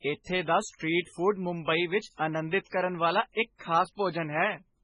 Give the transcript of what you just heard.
ਇੱਥੇ ਦਾ street food Mumbai ਵਿੱਚ ਅਨੰਦਿਤ ਕਰਨ ਵਾਲਾ ਇੱਕ ਖ਼ਾਸ ਭੋਜਨ ਹੈ।